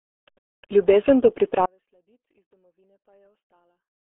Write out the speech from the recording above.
Ljubezen do priprave